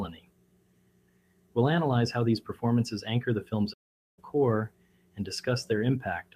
villainy. We'll analyze how these performances anchor the film's core and discuss their impact